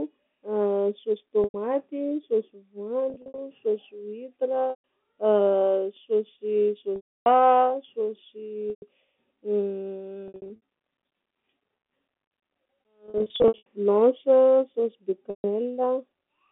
saosy tômaty, saosy voanjo, saosy huitre, saosy sôza, saosy saosy blanche, saosy becanelle.